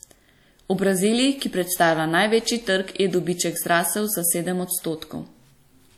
V Braziliji, ki predstavlja največji trg, je dobiček zrasel za sedem odstotkov.